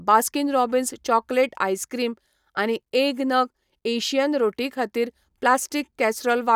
Baskin Robbins chocolate ice cream आनी एक नग एशियन रोटी खातीर प्लास्टीक कॅसरोल